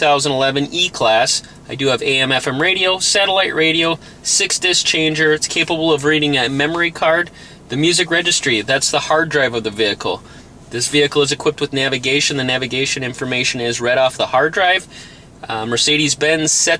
2011 E-Class, I do have AM FM radio, satellite radio, 6 disc changer, it's capable of reading a memory card, the music registry, that's the hard drive of the vehicle. This vehicle is equipped with navigation, the navigation information is read off the hard drive. Uh, Mercedes-Benz sets